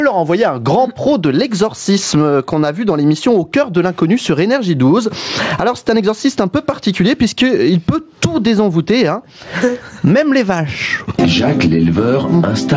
leur envoyer un grand pro de l'exorcisme qu'on a vu dans l'émission Au cœur de l'inconnu sur Énergie 12. Alors c'est un exorciste un peu particulier puisqu'il peut tout désenvoûter. Hein. même les vaches. Jacques l'éleveur installe